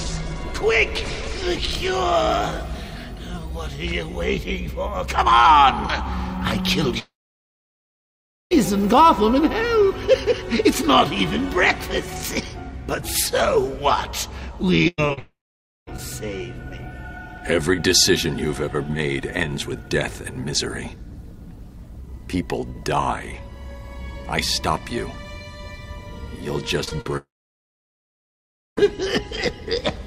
are you waiting for? Come on! I killed poisoned Gotham in hell. it's not even breakfast. but so what? We all save me. Every decision you've ever made ends with death and misery. People die. I stop you. You'll just break